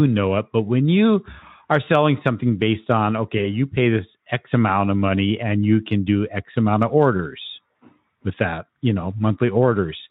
know it, but when you are selling something based on okay, you pay this X amount of money and you can do X amount of orders with that, you know, monthly orders.